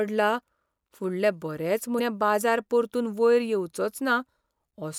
पडला, फुडले बरेच म्हयने बाजार परतून वयर येवचोच ना